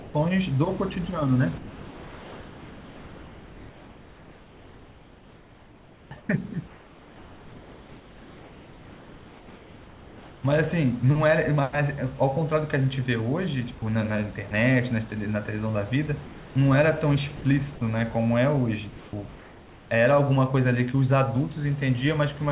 do cotidiano, né? Mas assim, não era, mas é, ao contrário do que a gente vê hoje, tipo na, na internet, nas tele- na televisão da vida, não era tão explícito, né, como é hoje, tipo, era alguma coisa ali que os adultos entendiam, mas que uma